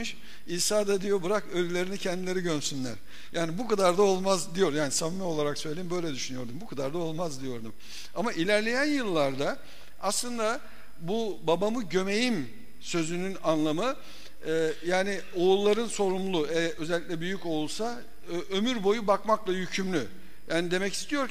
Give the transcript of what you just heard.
İsa da diyor bırak ölülerini kendileri gömsünler. Yani bu kadar da olmaz diyor. Yani samimi olarak söyleyeyim böyle düşünüyordum. Bu kadar da olmaz diyordum. Ama ilerleyen yıllarda aslında bu babamı gömeyim sözünün anlamı e, yani oğulların sorumlu e, özellikle büyük olsa ömür boyu bakmakla yükümlü yani demek istiyor